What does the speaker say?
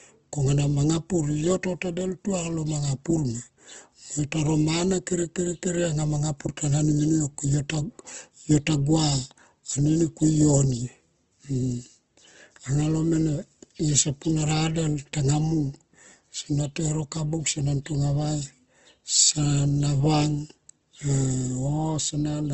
Kongana manga pur, yo tota deltu anga lo manga pur ma. Taro mana kerekere anga manga pur tota nani mene yo ko yo ta gua anini ku yo ni. Anga lo mene, yo sopu na radel tanga mung sona to e roka buk sona tonga vai. Sana vang on san